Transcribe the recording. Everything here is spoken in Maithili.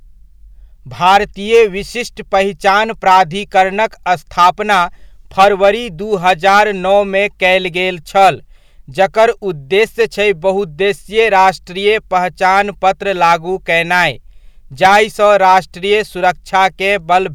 भारतीय विशिष्ट पहचान प्राधिकरणक स्थापना फरवरी दू हजार नओमे कयल गेल छल, जकर उद्देश्य छै बहुउद्देशीय राष्ट्रीय पहचान पत्र लागू कयनाय, जाहिसँ राष्ट्रीय सुरक्षाकेँ बल